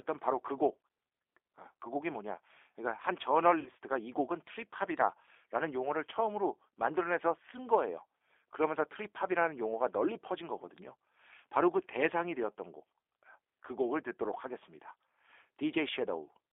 바로 그 곡. 아, 그 곡이 뭐냐? 그러니까 한 저널리스트가 이 곡은 트리팝이다라는 용어를 처음으로 만들어내서 쓴 거예요. 그러면서 트리팝이라는 용어가 널리 퍼진 거거든요. 바로 그 대상이 되었던 곡. 그 곡을 듣도록 하겠습니다. DJ 섀도우